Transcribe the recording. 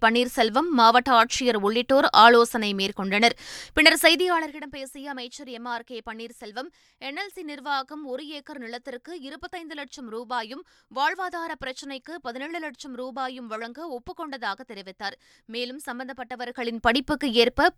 பன்னீர்செல்வம் மாவட்ட ஆட்சியர் உள்ளிட்டோர் ஆலோசனை மேற்கொண்டனர் பின்னர் செய்தியாளர்களிடம் பேசிய அமைச்சர் M R K Panneerselvam NLC நிர்வாகம் ஒரு ஏக்கர் நிலத்திற்கு இருபத்தைந்து லட்சம் ரூபாயும் வாழ்வாதார பிரச்சினைக்கு பதினேழு லட்சம் ரூபாயும் வழங்க ஒப்புக்கொண்டதாக தெரிவித்தார் மேலும் சம்பந்தப்பட்டவர்களின் படிப்புக்கு ஏற்ப